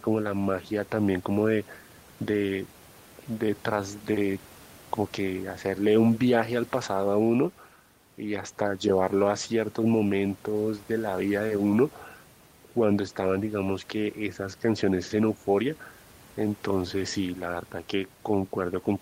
como la magia también como de de, detrás de como que hacerle un viaje al pasado a uno y hasta llevarlo a ciertos momentos de la vida de uno cuando estaban, digamos que esas canciones en Euforia. Entonces, sí, la verdad que concuerdo